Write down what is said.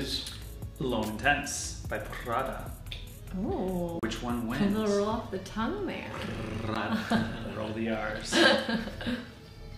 L'Homme Intense by Prada. Ooh. Which one wins? A little roll off the tongue there. Prada. roll the R's.